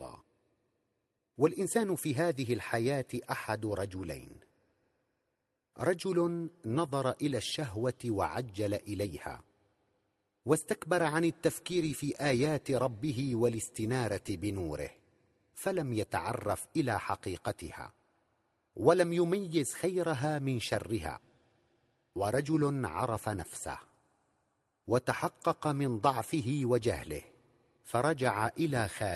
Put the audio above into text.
والانسان في هذه الحياه احد رجلين رجل نظر الى الشهوه وعجل اليها واستكبر عن التفكير في ايات ربه والاستناره بنوره فلم يتعرف الى حقيقتها ولم يميز خيرها من شرها ورجل عرف نفسه وتحقق من ضعفه وجهله فرجع الى